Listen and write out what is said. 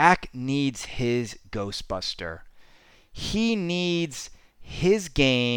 Jack needs his Ghostbuster. He needs his game